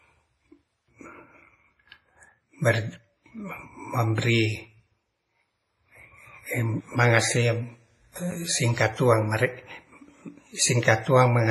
mangase singkat tuan mari' siangka tuan